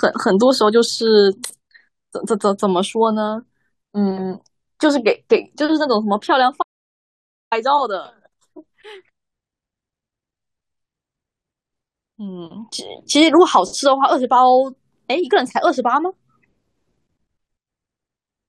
很很多时候就是，怎怎怎怎么说呢？嗯，就是给给就是那种什么漂亮饭，拍照的。嗯，其其实如果好吃的话，二十八欧，哎，一个人才二十八吗？